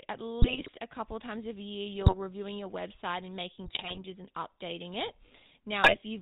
at least a couple of times a year you're reviewing your website and making changes and updating it. Now, if you've